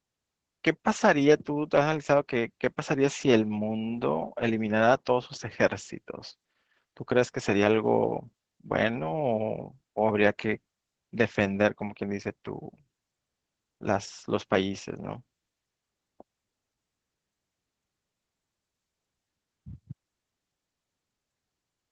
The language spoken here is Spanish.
¿Qué pasaría, tú te has analizado que, qué pasaría si el mundo eliminara todos sus ejércitos? ¿Tú crees que sería algo bueno o, o habría que defender, como quien dice tú, las, los países, ¿no?